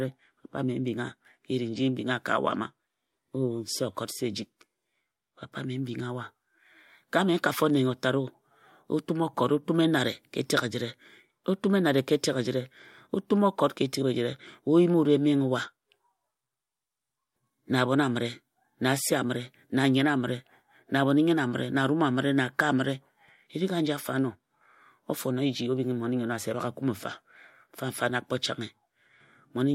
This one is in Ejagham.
papa mme m bing wa ka erik nji m bing wa ka awa mma nse okot nse ejik. Papa mme m bingha wa ka mme n ka fon nne nyo tat o. O tum okot, o tum enare ka etek ejire, o tum okot ka efek ejire. O yim wut e menghe wa na abhon amire, na ase amire na anye amire na abhon-i-nnyen amire na arum amire, na akae amire. Eric aji afo ano o fon eji o bhing mmon-i-nnyen owo se bak e kume mfafamfa na kpo changhe.